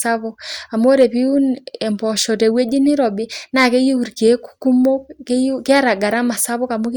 sapuk amu ore piiwun emposho teweji neirobi naa keyeu irkeek kumok, keyeu keata egarama sapuk amu